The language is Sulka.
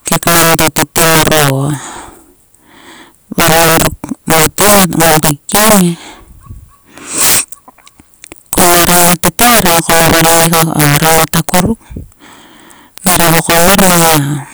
keknen to tete mor o valngan ruk mote ngom keikiem e. Kun ma rengmat tete. Ngina ngaiko mo valngnek orengmat akuruk ngira vokom mar mang a